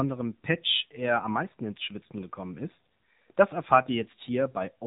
besonderen Patch er am meisten ins Schwitzen gekommen ist, das erfahrt ihr jetzt hier bei